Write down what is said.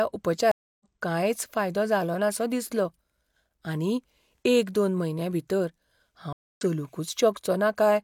उपचाराचो कांयच फायदो जालोनासो दिसलो आनी एक दोन म्हयन्यां भितर हांव चलूंकच शकचोना काय